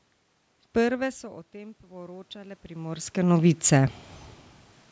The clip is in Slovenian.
Prve so o tem poročale Primorske novice.